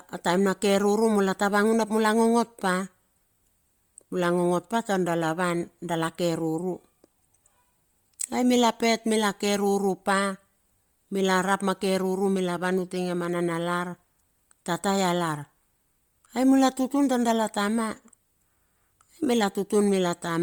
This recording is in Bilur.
a taem na keruru mula tavangun ap mula ngo ngot pa, mula ngongot pa taur dala wan dala ke ruru, ai mila pet mila ke ruru pa. Mila rap ma ke ruru mila wan uting e ma nanalar, tata ia lar ou mu la tutun tar dala tama. Ai mila tutun mila